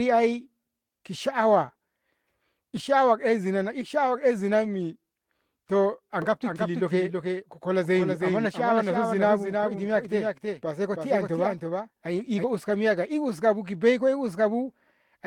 ai ki sha'awa in ik sha'awa 'yakzina in ik sha'awa 'yak zinammi to agaftu tilitoke ko kola zaini amma sha'awa saso zinabu ko idi miyakite ba saiko ti'yanto ba ai iko uska miya, e' uskabu ki beiko uskabu, a